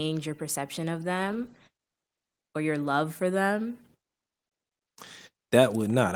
change your perception of them or your love for them that would not.